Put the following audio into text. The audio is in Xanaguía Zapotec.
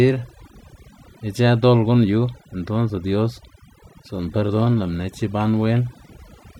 ic̲h̲e dol gu'n yu entonse dios zu'nn perdon lë' mnech iban wen.